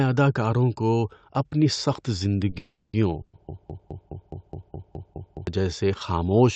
اداکاروں کو اپنی سخت زندگیوں وجہ سے خاموش